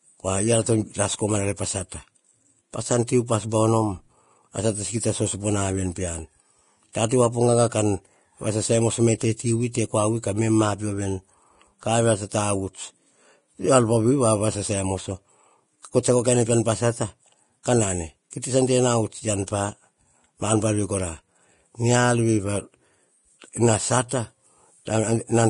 po wa tsa ra ras komana pa sata pats tsa upas bau nom, a sata kita so sopo na ven pean tate po ganga kan va sasai moso te ti vi, te kua vi ka me ma pio ven, ka ar via. tsa tavuts ka tsiako pa wan a sata ka nan. Tive tsa de na uts e yian pa. Mar bua na vi kora. Nia ar vi va na sata nan